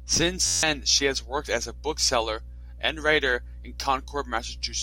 Since then she has worked as a bookseller and writer in Concord, Massachusetts.